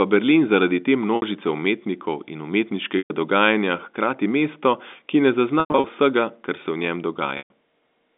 pa Berlin zaradi te množice umetnikov in umetniškega dogajanja hkrati mesto, ki ne zaznava vsega, kar se v njem dogaja.